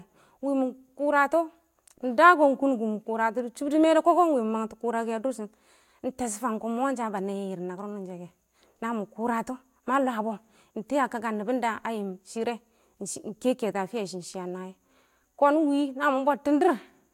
ɪng wɪ mɪ kʊratɔ ɪng da kɔ ɪng kʊn kʊ mɪ kʊrata wɪ chʊb dɪ mɛɛ dɪ kɔkɔ wɪ nɪ mangtɔ kʊrakɛ a dʊrshɪn ɪng tɛshɔ fang kɔn moonsha ba nɛɪyɛ yɪrɪm nakɪr wʊnɪ shɛ kɛ namɪ kʊratɔ ma lwabɔ ɪng tɪya kakkar nɪbɔn da yɪn shɪ rɛ ɪng kɛ ketɔ a fɪye shɪ, shɪ a nwaye, kɔn ɪng wɪ namɪ bɔttɪn dɪɪr